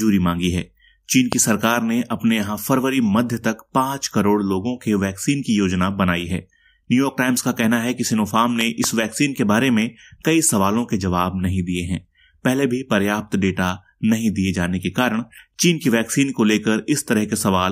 मंजूरी मांगी है चीन की सरकार ने अपने यहाँ फरवरी मध्य तक पांच करोड़ लोगों के वैक्सीन की योजना बनाई है न्यूयॉर्क टाइम्स का कहना है कि सिनोफार्म ने इस वैक्सीन के बारे में कई सवालों के जवाब नहीं दिए हैं पहले भी पर्याप्त डेटा नहीं दिए जाने के कारण चीन की वैक्सीन को लेकर इस तरह के सवाल